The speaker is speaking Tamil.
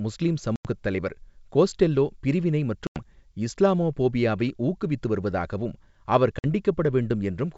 முஸ்லீம் சமூகத் தலைவர் கோஸ்டெல்லோ பிரிவினை மற்றும் இஸ்லாமோபோபியாவை ஊக்குவித்து வருவதாகவும், அவர் கண்டிக்கப்பட வேண்டும் என்றும்